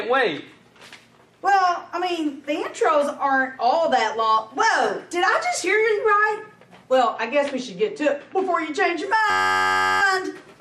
wait. Well, I mean, the intros aren't all that long. Whoa, did I just hear you right? Well, I guess we should get to it before you change your mind.